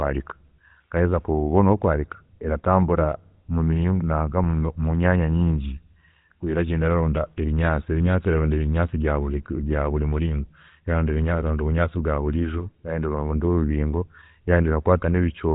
ahokwaarika, reero yaheza kubona ahokwarika eratambura mumyaanya mingi eragyenda eraroda ebinyaansi, yayenda eraronda ebinyaansi bya buri muringo, yayenda eraroda obunyansi bwa buriijo, yayenda eraronda ebibabi